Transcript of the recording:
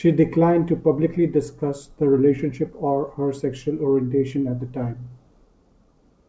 She declined to publicly discuss the relationship or her sexual orientation at the time.